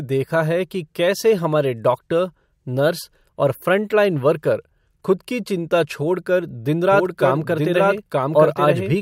देखा है कि कैसे हमारे डॉक्टर, नर्स और फ़्रंट लाइन वर्कर, खुद की चिंता छोड़कर दिन रात काम करते रहे और आज भी